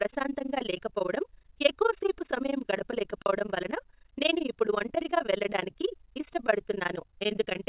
ప్రశాంతంగా లేకపోవటం ఎక్కువసేపు సమయం గడపలేకపోవటం వలన నేను ఇప్పుడు ఒంటరిగా వెళ్లటానికి ఇష్టపడుతున్నాను ఎందుకంటే